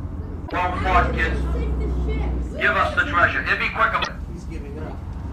Well fought, kids. Give us the treasure. And be quick about it. He's giving